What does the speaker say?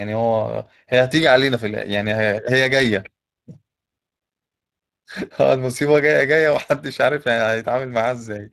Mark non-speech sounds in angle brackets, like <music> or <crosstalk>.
يعني هو هي هتيجي علينا في الآ- يعني هي, هي جاية <laughs> آه، المصيبة جاية جاية ومحدش عارف يعني هيتعامل معاها ازاي